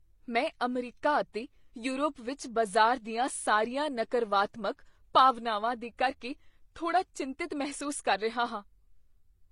ਮੈਂ ਅਮਰੀਕਾ ਅਤੇ ਯੂਰਪ ਵਿੱਚ ਬਾਜ਼ਾਰ ਦੀਆਂ ਸਾਰੀਆਂ ਨਕਰਵਾਤਮਕ ਭਾਵਨਾਵਾਂ ਦੇ ਕਰਕੇ ਥੋੜ੍ਹਾ ਚਿੰਤਿਤ ਮਹਿਸੂਸ ਕਰ ਰਿਹਾ ਹਾਂ।